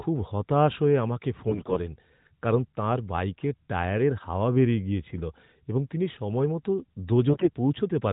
খুব হতাশ হয়ে আমাকে ফোন করেন কারণ তাঁর বাইকের টায়ারের হাওয়া বেরিয়ে গেছিল এবং তিনি সময়মতো দোজোতে পৌঁছাতে